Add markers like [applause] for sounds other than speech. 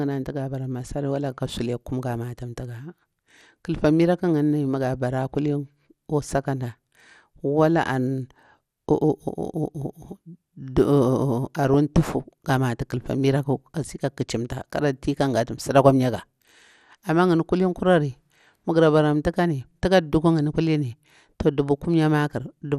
mah gah bara masari wala ankah sule kuma gah mati nthakah, kalfa miragu ngani mah gah bara kwini ko sakaaɗa wala an [hesitation] du aru ntivu ga mati kalfa miraku kasi ka ƙachimta karati kara ngati nsira akwa miiga. Amah ngani kulin kuri magure barah nthaƙah ni, nthakah ɗugu ngani kulini toh dubua kumiya maƙar dubu